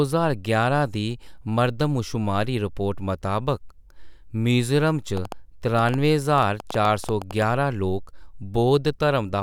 ज्हार यारां दी मर्दमशुमारी रिपोर्ट मताबक, मिजोरम च त्रानुएं ज्हार चार सौ यारां लोक बौद्ध धर्म दा